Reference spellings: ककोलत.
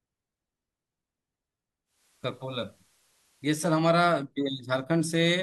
ककोलत ये सर हमारा झारखंड से